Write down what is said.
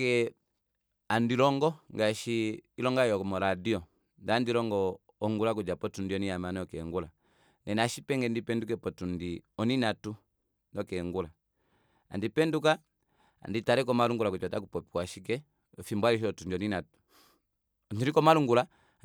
handilongo ngaashi oilonga ayo yomoradio ndee ohandilongo ongula okudja potundi onihamano yokeengula nena ohashipenge ndipenduke potundi oninhatu yokeengula handi penduka handi tale komalungula kutya otakupopiwa shike efimbo alishe olo lotundi oninhatu ondili komalungula hadi